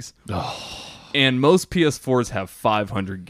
Oh. And most PS4s have 500